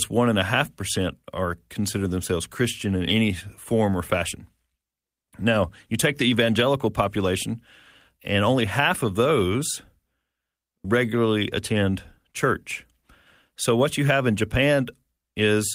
1.5% are consider themselves Christian in any form or fashion. Now, you take the evangelical population, and only half of those regularly attend church. So, what you have in Japan is